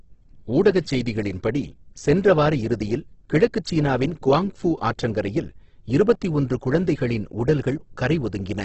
ஊடகச் செய்திகளின்படி, சென்ற வாரயிறுதியில் கிழக்குச் சீனாவின் குவாங்ஃபு ஆற்றங்கரையில் இருபத்தி ஒன்று குழந்தைகளின் உடல்கள் கரை ஒதுங்கின.